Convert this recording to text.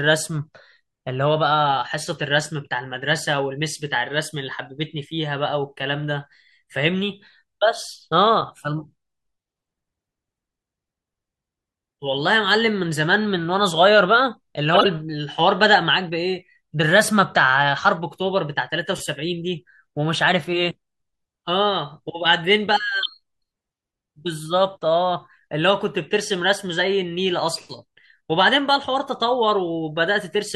الرسم اللي هو بقى حصه الرسم بتاع المدرسه والمس بتاع الرسم اللي حببتني فيها بقى والكلام ده فاهمني بس اه والله يا معلم من زمان من وانا صغير بقى اللي هو الحوار بدأ معاك بايه بالرسمه بتاع حرب اكتوبر بتاع 73 دي ومش عارف ايه اه وبعدين بقى بالظبط اه اللي هو كنت بترسم رسم زي النيل اصلا وبعدين بقى الحوار تطور وبدأت ترسم